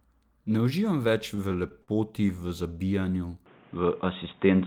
Ne uživam več v lepoti, v zabijanju, v asistencah.